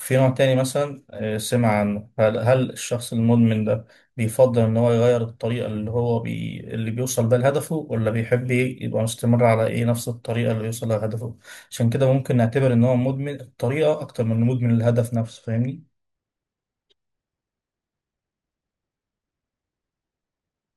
في نوع تاني مثلا آه، سمع عنه هل, هل الشخص المدمن ده بيفضل إن هو يغير الطريقة اللي هو بي... اللي بيوصل بيها لهدفه ولا بيحب ي- يبقى مستمر على إيه نفس الطريقة اللي بيوصل لها لهدفه عشان كده ممكن نعتبر إن هو مدمن الطريقة أكتر من مدمن الهدف نفسه فاهمني؟